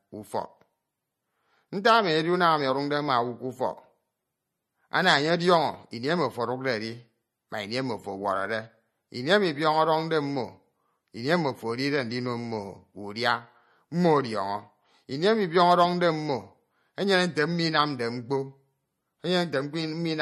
nífek ana uñye ọdiọñọ im ofo odukdi ma ini emi ofo ọwọrẹdẹ. Ini emi biọñ ọdọnde mmo ini emi ofo edide udino mmo udià mmo ọdiọñọ, ini emi biọñ ọdọñde mmo enyene nta mmo inamde mkpo enyene nte mmo